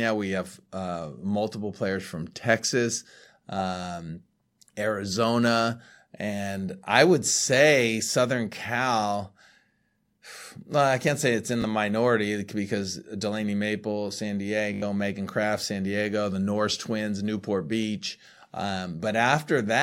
now. We have uh, multiple players from Texas, um, Arizona, and I would say Southern Cal I can't say it's in the minority because Delaney Maple, San Diego, Megan Kraft, San Diego, the Nourse Twins, Newport Beach. Um, but after